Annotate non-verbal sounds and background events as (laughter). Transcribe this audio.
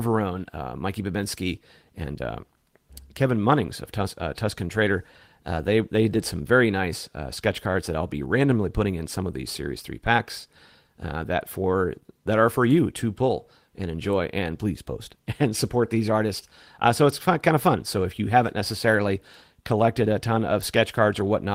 Riverone, uh, Mikey Babinski, and uh, Kevin Munnings of Tus- uh, Tuscan Trader. Uh, they, they did some very nice uh, sketch cards that I'll be randomly putting in some of these Series 3 packs that for that are for you to pull and enjoy and please post (laughs) and support these artists. Uh, so it's fun, kind of fun. So if you haven't necessarily collected a ton of sketch cards or whatnot,